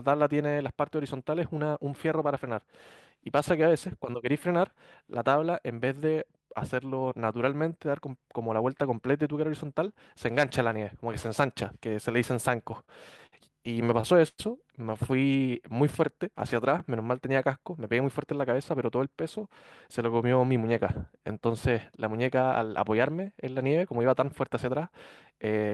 tabla tiene las partes horizontales una, un fierro para frenar. Y pasa que a veces cuando queréis frenar, la tabla, en vez de hacerlo naturalmente, dar com- como la vuelta completa de tu cara horizontal, se engancha a la nieve, como que se ensancha, que se le dicen zancos. Y me pasó eso, me fui muy fuerte hacia atrás, menos mal tenía casco, me pegué muy fuerte en la cabeza, pero todo el peso se lo comió mi muñeca. Entonces la muñeca al apoyarme en la nieve, como iba tan fuerte hacia atrás, eh,